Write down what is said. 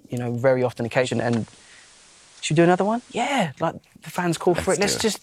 you know very often occasion and. Should we do another one? Yeah, like the fans call Let's for it. Let's it. just